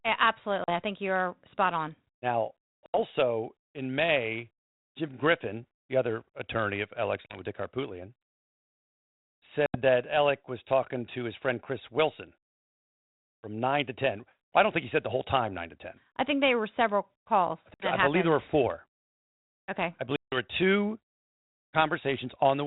Absolutely. I think you're spot on. Now, also in May, Jim Griffin, the other attorney of Alex, with Dick Harpootlian, said that Alex was talking to his friend Chris Wilson from 9 to 10. I don't think he said the whole time nine to ten. I think there were several calls. I, I believe there were four. Okay. I believe were two conversations on the